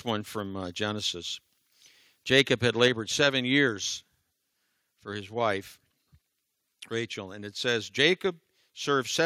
one from uh, Genesis. Jacob had labored seven years for his wife, Rachel, and it says Jacob served